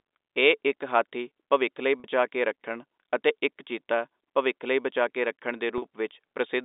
ਇਹ ਇੱਕ ਹਾਥੀ ਅਤੇ ਇੱਕ ਚੀਤਾ ਭਵਿੱਖ ਲਈ ਬਚਾਅ ਕੇ ਰੱਖਣ ਦੇ ਰੂਪ ਵਿੱਚ ਪ੍ਰਸਿੱਧ